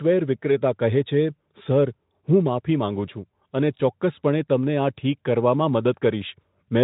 Footwear વિક્રેતા કહે છે, સર, હું માફી માંગું છું અને ચોક્કસપણે તમને આ ઠીક કરવામાં મદદ કરીશ.